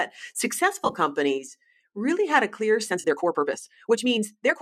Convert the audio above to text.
that successful companies really had a clear sense their core purpose, which means their core